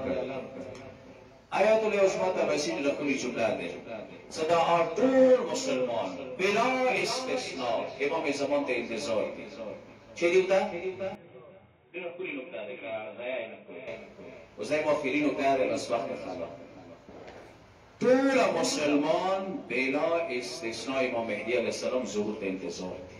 کرده آیات العظمت در رسید رخولی جمله ده صدا آرطول مسلمان بلا استثناء امام زمان تا انتظار دی چه دیوتا؟ دیر رخولی نکتاره که زیای نکتاره وزای ما فیلی نکتاره رسوخ خلاق طول مسلمان بلا استثناء امام مهدی علیه السلام ظهور به انتظار دي